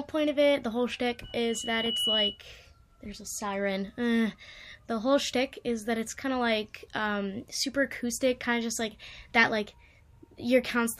point of it, the whole shtick, is that it's like there's a siren. Uh, the whole shtick is that it's kind of like um, super acoustic, kind of just like that, like your counselor